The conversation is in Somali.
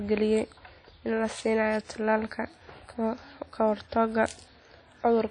wargeliyay in la siinayo tallaalka ka hortagga cudurka